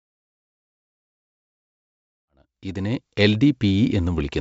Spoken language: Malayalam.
സാന്ദ്രത കുറഞ്ഞ പോളിയെത്തിലീൻ ആണ് ഇതിനെ എൽഡിപിഈ എന്നും വിളിക്കുന്നു.